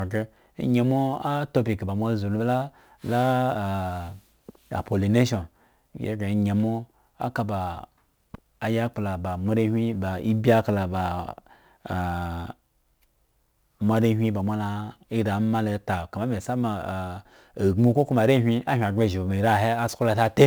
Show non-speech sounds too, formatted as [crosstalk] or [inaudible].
[hesitation] lo ka [hesitation] apolination gi gre nye mo aka baa ayakpla ba mo moarewhi ba ebi akla [hesitation] moarewhi ba mo laa ri a ma ala ta kama mai sama agmu kokuma arewhin ahyen agbor ezba me ri ahe sko lo sa taa